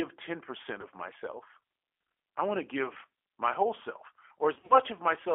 give 10% of myself. I want to give my whole self or as much of myself